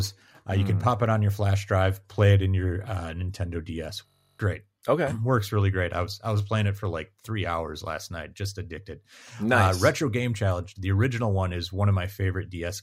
uh, you mm. can pop it on your flash drive, play it in your uh, Nintendo DS. great. Okay, works really great. I was I was playing it for like three hours last night, just addicted. Uh, nice. Uh, Retro Game Challenge, the original one, is one of my favorite DS